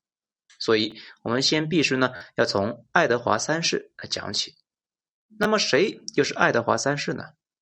所以我们先必须呢要从爱德华三世来讲起。那么谁又是爱德华三世呢？